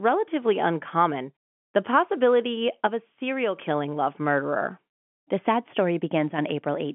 relatively uncommon the possibility of a serial killing love murderer. The sad story begins on April